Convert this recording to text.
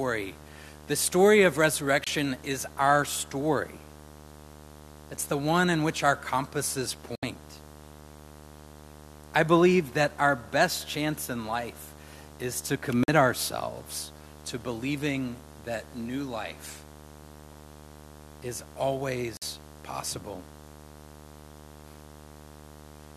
story. The story of resurrection is our story. It's the one in which our compasses point. I believe that our best chance in life is to commit ourselves to believing that new life is always possible.